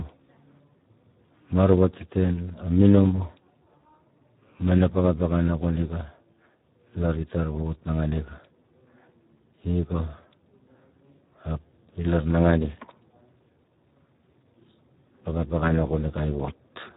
mar va teten minobo me na paka pakara kondika ilar itar vot nakandika ika nangandi na pakapakana kandi ivot.